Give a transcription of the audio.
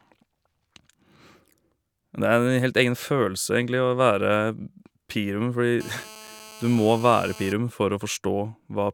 Og det er en helt egen følelse, egentlig, å være Pirum, fordi du må være Pirum for å forstå hva